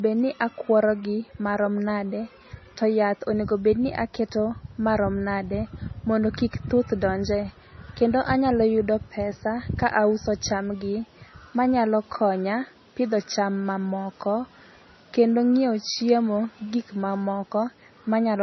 bed ni akworo gi marom nade?, to yath onego bed ni aketo marom nade? mondo kik thuth donje. Kendo anyalo yudo pesa ka auso cham gi manyalo konya pidho cham mamoko kendo nyiewo chiemo gi gik mamoko manyalo